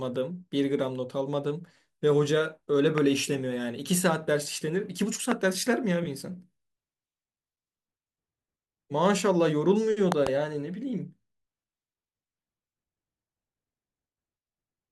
katılmadım. Bir gram not almadım. Ve hoca öyle böyle işlemiyor yani. iki saat ders işlenir. iki buçuk saat ders işler mi ya bir insan? Maşallah yorulmuyor da yani ne bileyim.